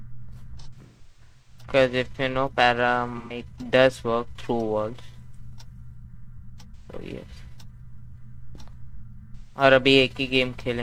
Because if you know para does work through walls. So यस और अभी एक ही गेम